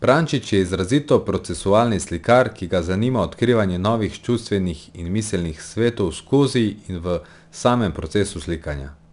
Prančič je izrazito procesualni slikar, ki ga zanima odkrivanje novih čustvenih in miselnih svetov skozi in v samem procesu slikanja.